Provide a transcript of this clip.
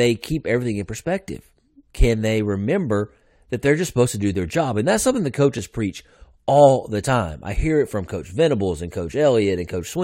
they keep everything in perspective? Can they remember that they're just supposed to do their job? And that's something the coaches preach all the time. I hear it from Coach Venables and Coach Elliott and Coach